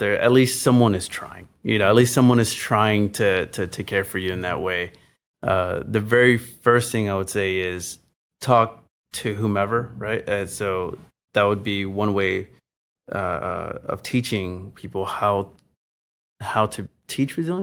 there, at least someone is trying. You know, at least someone is trying to to, to care for you in that way. Uh, the very first thing I would say is talk to whomever, right? And uh, so that would be one way uh, uh, of teaching people how how to teach resilience